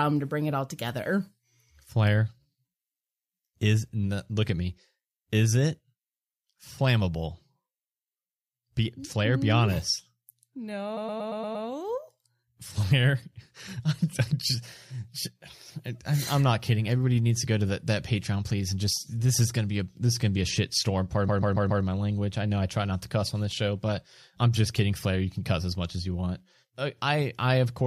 to bring it all together. Flair is look at me. Is it flammable? Be, Flair, be mm. honest. No. Flair. I, am not kidding. Everybody needs to go to that, that Patreon, please. And just this is gonna be a this is gonna be a shit storm. Part of my language. I know I try not to cuss on this show, but I'm just kidding, Flair. You can cuss as much as you want. Uh, I I of